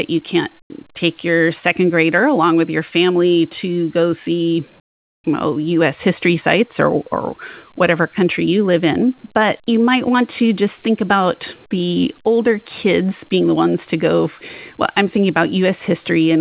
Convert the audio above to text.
you can't take your second grader along with your family to go see you know, US history sites or, or whatever country you live in. But you might want to just think about the older kids being the ones to go. Well, I'm thinking about US history